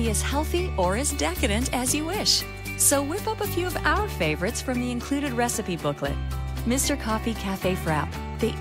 be as healthy or as decadent as you wish. So whip up a few of our favorites from the included recipe booklet Mr. Coffee Cafe Frapp: the